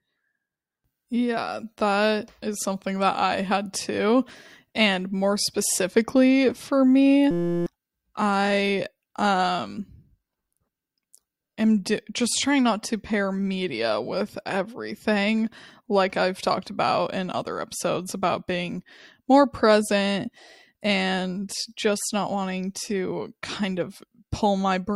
yeah that is something that i had too and more specifically for me i um am just trying not to pair media with everything, like I've talked about in other episodes about being more present and just not wanting to kind of pull my